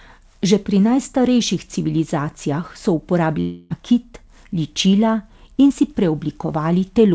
Že pri najstarejših civilizacijah so uporabljali nakit, ličila in si preoblikovali telo.